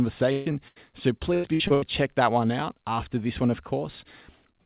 conversation. So please be sure to check that one out after this one, of course.